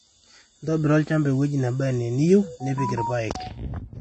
ntobirra olchamba ewueji neba eniyieu nipik irpaek